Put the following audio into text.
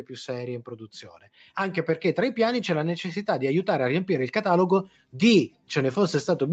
più serie in produzione. Anche perché tra i piani c'è la necessità di aiutare a riempire il catalogo di, ce ne fosse stato